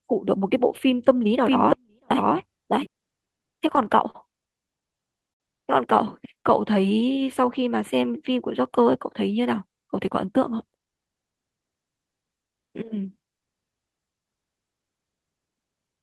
thụ được một cái bộ phim tâm lý nào đó ấy. đấy thế còn cậu thế còn cậu cậu thấy sau khi mà xem phim của Joker ấy, cậu thấy như nào cậu thấy có ấn tượng không ừ